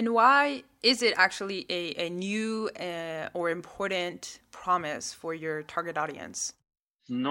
And why is it actually a, a new uh, or important promise for your target audience? No